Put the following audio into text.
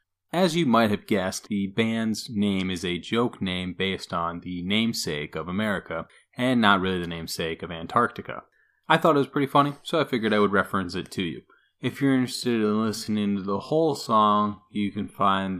As you might have guessed, the band's name is a joke name based on the namesake of America, and not really the namesake of Antarctica. I thought it was pretty funny, so I figured I would reference it to you. If you're interested in listening to the whole song, you can find